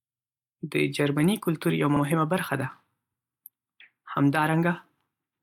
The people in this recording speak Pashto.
د جرمني کلتور یوه مهمه برخه ده. همدارنګه،